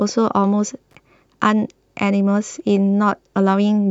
also almost unanimous in not allowing